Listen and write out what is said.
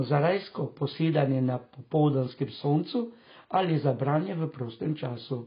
za rajsko posedanje na popoldanskem soncu ali za branje v prostem času.